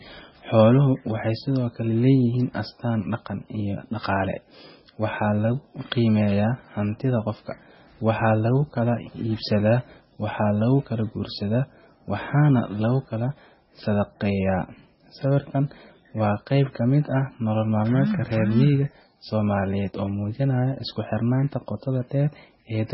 Xooluhu waxay sidoo kale yihiin astaan dhaqan iyo dhaqaale, waxaana lagu qiimeeyaa hantida qofka. Waxaa lagu kala iibsadaa, waxaa lagu guursadaa, waxaana lagu sadaqeeyaa. Sawirkan waa qayb ka mid ah nolol maalmeedka reer miyiga Soomaaliyeed oo muujinaya isku xirnaanta qotada dheer ee